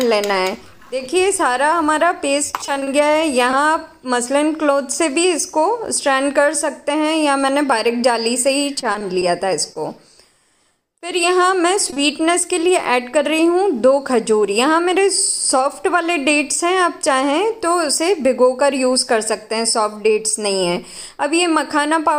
लेना है देखिए सारा हमारा पेस्ट छन गया है यहाँ आप मसलन क्लोथ से भी इसको स्ट्रैंड कर सकते हैं या मैंने बारीक जाली से ही छान लिया था इसको फिर यहाँ मैं स्वीटनेस के लिए ऐड कर रही हूँ दो खजूर यहाँ मेरे सॉफ्ट वाले डेट्स हैं आप चाहें तो उसे भिगो कर यूज़ कर सकते हैं सॉफ्ट डेट्स नहीं है अब ये मखाना